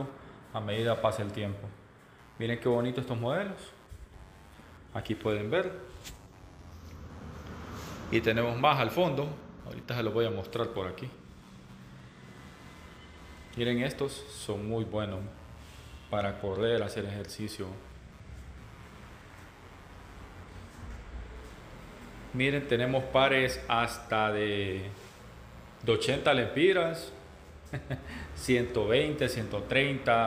a medida pasa el tiempo. Miren qué bonitos estos modelos. Aquí pueden ver. Y tenemos más al fondo. Ahorita se los voy a mostrar por aquí. Miren estos, son muy buenos para correr, hacer ejercicio. Miren, tenemos pares hasta de, de 80 lempiras, 120, 130,